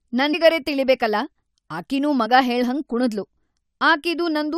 ನನ್‌ ಹೆಂಡ್ತಿಗರೇ ತಿಳೀಬೇಕಲಾ ಅಕಿನೂ ಮಗಾ ಹೇಳ್ಹಂಗ್ ಕುಣದ್ಲು ಆಕೀದೂ ನಂದೂ